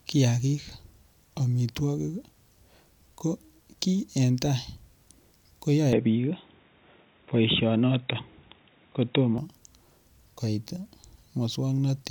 kiagik amitwogik ko ki en tai koyoe bik boisionoto kotom koit